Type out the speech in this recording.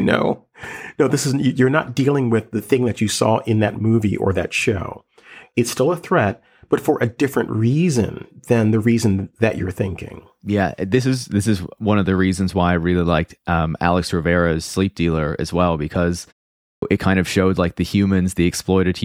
no, no. This is you're not dealing with the thing that you saw in that movie or that show. It's still a threat, but for a different reason than the reason that you're thinking. Yeah, this is this is one of the reasons why I really liked um, Alex Rivera's Sleep Dealer as well because it kind of showed like the humans, the exploited